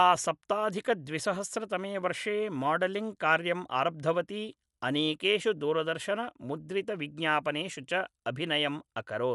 सप्ताधिकद्विसहस्रतमे वर्षे माडलिङ्ग् कार्यं आरब्धवती अनेकेषु दूरदर्शनमुद्रितविज्ञापनेषु च अभिनयम् अकरोत्